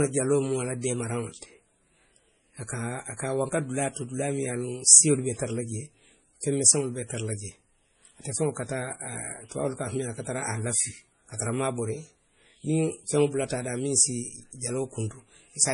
la jaloo mu a la deemaraŋo le ti. A ka, a ka, a ka a wanka dulaa le to dulaa miŋ ye a loŋ siolu be tara la jee, feŋ meseŋolu be tara la jee. a te faŋo ka taa, aaa, tubaaboolu ka a fo ňaamiŋ a ka tara a lafuu, a ka tara maabooriŋ. Niŋ feŋo bulata a daa miŋ si jaloo kuntu, a se a